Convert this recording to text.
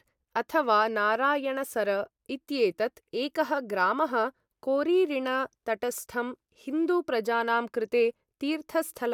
अथ वा नारायणसर इत्येतत् एकः ग्रामः कोरीरिणतटस्ठं हिन्दु प्रजानां कृते तीर्थस्थलं